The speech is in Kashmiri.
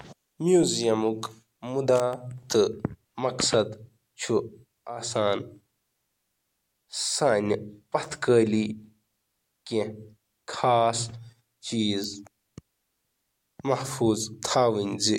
عجائب گھرن ہنٛد مقصد چُھ روایتی چیزن ہنٛز